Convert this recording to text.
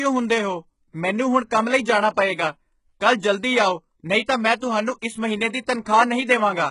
ਕਿਉਂ ਹੁੰਦੇ ਹੋ? ਮੈਨੂੰ ਹੁਣ ਕੰਮ ਲਈ ਜਾਣਾ ਪਏਗਾ! ਕੱਲ੍ਹ ਜਲਦੀ ਆਓ ਨਹੀਂ ਤਾਂ ਮੈਂ ਤੁਹਾਨੂੰ ਇਸ ਮਹੀਨੇ ਦੀ ਤਨਖ਼ਾਹ ਨਹੀਂ ਦੇਵਾਂਗਾ।